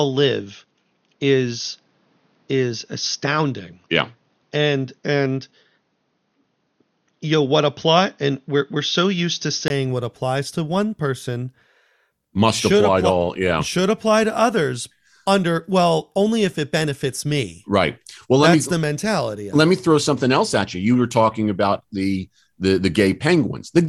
live is is astounding. Yeah. And and you know what apply and we're we're so used to saying what applies to one person must apply, apply to all yeah should apply to others under well only if it benefits me right well that's me, the mentality let me throw something else at you you were talking about the the the gay penguins the